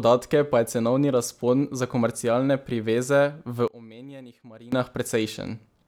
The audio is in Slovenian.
podatke pa je cenovni razpon za komercialne priveze v omenjenih marinah precejšen.